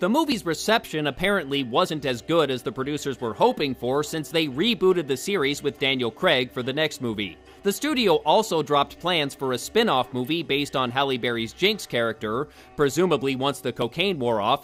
the movie's reception apparently wasn't as good as the producers were hoping for since they rebooted the series with Daniel Craig for the next movie. The studio also dropped plans for a spin off movie based on Halle Berry's Jinx character, presumably once the cocaine wore off,